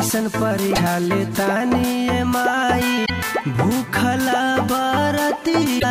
कैसन परीक्षा लेतानी ए माई भूखला बरतिया